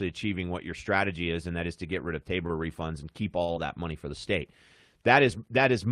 achieving what your strategy is, and that is to get rid of Tabor refunds and keep all that money for the state. That is that is